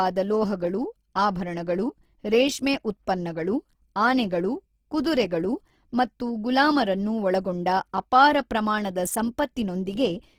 ಲೋಹಗಳು, ಆಭರಣಗಳು, ರೇಷ್ಮೆ ಉತ್ಪನ್ನಗಳು, ಆನೆಗಳು, ಕುದುರೆಗಳು ಮತ್ತು ಗುಲಾಮರನ್ನು ಒಳಗೊಂಡ ಅಪಾರ ಪ್ರಮಾಣದ ಸಂಪತ್ತಿನೊಂದಿಗೆ